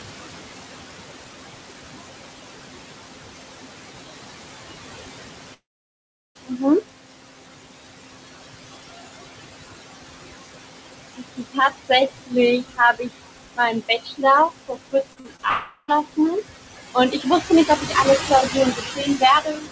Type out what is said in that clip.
Mhm. Also tatsächlich habe ich meinen Bachelor vor kurzem abgeschlossen und ich wusste nicht, ob ich alle Klausuren bestehen werde. Ich